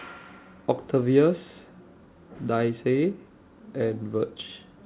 Octavius Daisye and Virge